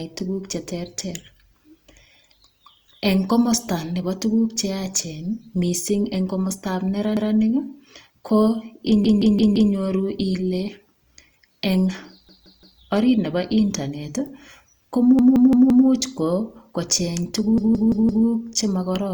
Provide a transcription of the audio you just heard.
tukuk cheterter eng' komosta nebo tukuk cheyachen mising' eng' komosta nebo neranik ko inyoru ile eng' orit nebo internet ko muuch kocheny tukuk chemakororon